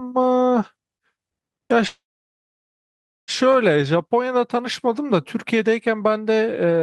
mı? Ya şöyle Japonya'da tanışmadım da Türkiye'deyken ben de